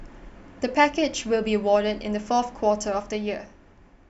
the package will be awarded in the fourth quarter of the year